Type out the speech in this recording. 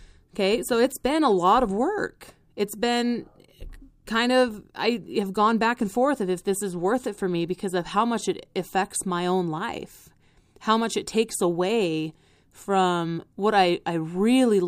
Okay, so it's been a lot of work. It's been kind of, I have gone back and forth of if this is worth it for me because of how much it affects my own life, how much it takes away from what I, I really